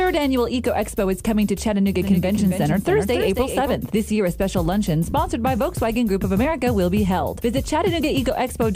third annual Eco Expo is coming to Chattanooga Convention Center Thursday, April 7th. This year, a special luncheon sponsored by Volkswagen Group of America will be held. Visit ChattanoogaEcoExpo.com